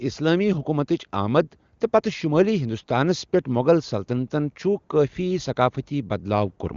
اسلٲمی حکومتٕچ آمد تہٕ پتہٕ شُمٲلی ہندوستانَس پٮ۪ٹھ مۄغل سلطنتَن چھُ کٲفی ثقافتی بدلاو کوٚرمُت۔